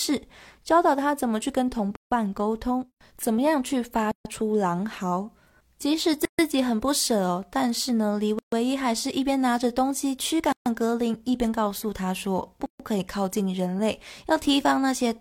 式，教导他怎么去跟同伴沟通，怎么样去发出狼嚎。即使自己很不舍哦，但是呢，李唯一还是一边拿着东西驱赶格林，一边告诉他说不可以靠近人类，要提防那些